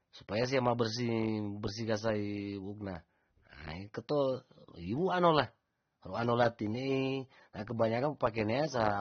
supaya sema bersih bersih kasaiwukna haa ikete wiwuanole roanule tinei nakebanyakan pakeneas sa